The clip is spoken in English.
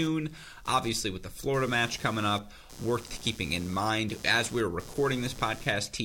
Obviously, with the Florida match coming up, worth keeping in mind as we're recording this podcast.